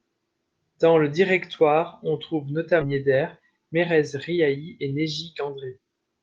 Dans le directoire, on trouve notamment Yedder, Mehrez Riahi et Néji Ghandri.